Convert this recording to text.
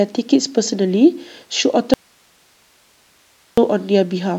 their tickets personally should authorise so on their behalf